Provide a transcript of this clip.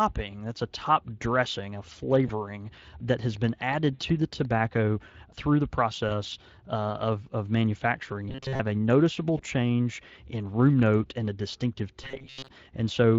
topping, that's a top dressing, a flavoring that has been added to the tobacco through the process uh, of, of manufacturing it to have a noticeable change in room note and a distinctive taste. And so,